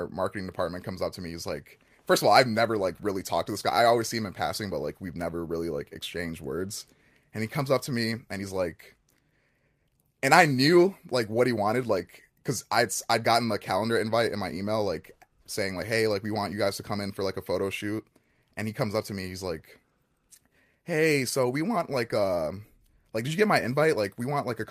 marketing department comes up to me. He's like, first of all, I've never like really talked to this guy. I always see him in passing, but like we've never really like exchanged words. And he comes up to me, and he's like and I knew like what he wanted, like because I'd I'd gotten the calendar invite in my email, like saying like, hey, like we want you guys to come in for like a photo shoot, and he comes up to me, he's like, hey, so we want like uh like did you get my invite? Like we want like a